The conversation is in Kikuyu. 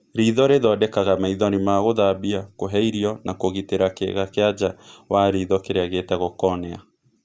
Riitho rĩthondekaga maithori ma gũthambia, kũhe irio na kũgitĩra kĩĩga kĩa nja wa riitho kĩrĩa gĩtagwo cornea.